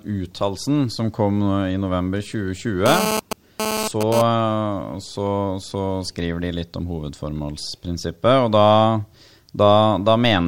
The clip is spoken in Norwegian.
uttalelsen som kom i november 2020, så, så, så, skriver de litt om hovedformålsprinsippet. Og da, da, da mener